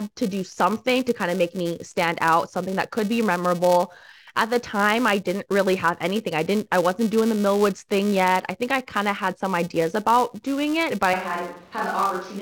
to do something to kind of make me stand out, something that could be memorable at the time I didn't really have anything. I didn't I wasn't doing the Millwoods thing yet. I think I kind of had some ideas about doing it, but I hadn't had the opportunity